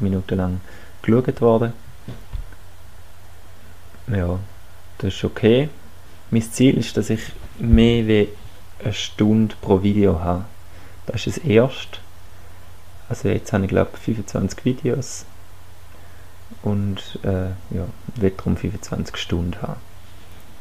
Minuten lang geschaut worden. Ja, das ist okay. Mein Ziel ist, dass ich mehr wie eine Stunde pro Video habe. Das ist das erste. Also jetzt habe ich glaube 25 Videos und äh, ja, wird darum 25 Stunden haben.